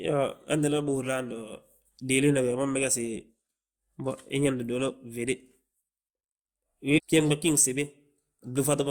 Iyoo, wentele ma bâhúrna diliin wi ma megesi, mbo inyeemti fnduulu fwéde. bjéeŋ be bgí gsibi blúŧat bo,